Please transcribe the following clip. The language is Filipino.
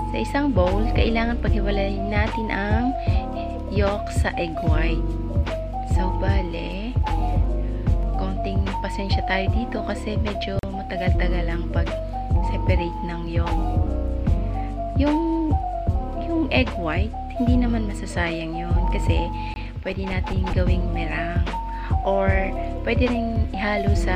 Sa isang bowl, kailangan paghiwalayin natin ang yolk sa egg white. So, bale, konting pasensya tayo dito kasi medyo matagal-tagal lang pag separate ng yung yung yung egg white, hindi naman masasayang yun kasi pwede natin gawing merang or pwede rin ihalo